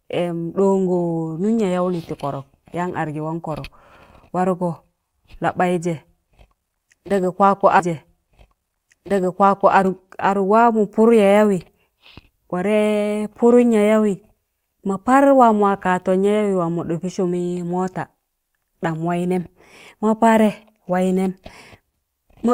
ɗọngọ nụm yayaụ nị tị kọrọk yan adgị wan kọrọk wargọ labaịje ɗaga kwakọ adụk aduk wamọ pụr yayaụyị warẹ pụrụn yaụyaụyị ma par wam mọ kadtọn yayauwe wam mo ɗọpị sụmị mota ɗam waị nẹm ma parẹ waị nẹm, ma